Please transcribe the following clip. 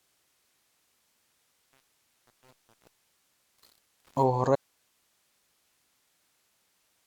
si aad u hubiso in shaqadaas kugu habboon tahay. Ugu horrayn,